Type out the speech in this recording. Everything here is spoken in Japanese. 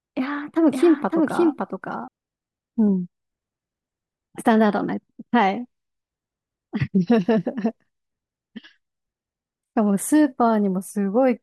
いやー、多分キンパとか、うん、スタンダードなやつ。はい。しかもスーパーにもすごい、